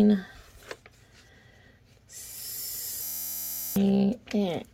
16, and